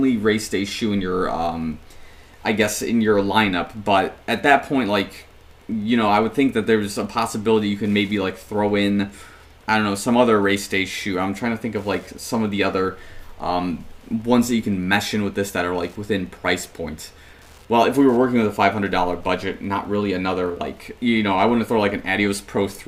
only race day shoe in your um I guess in your lineup, but at that point like you know, I would think that there's a possibility you can maybe like throw in, I don't know, some other race day shoe. I'm trying to think of like some of the other um, ones that you can mesh in with this that are like within price points. Well, if we were working with a $500 budget, not really another like you know, I wouldn't throw like an Adios Pro 3